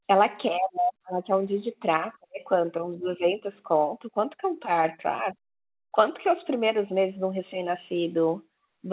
Ela quer, ela quer um dia de prata, né, quanto? Uns 200 conto? Quanto que é um parto? "Ah, quanto que é os primeiros meses de um recém-nascido?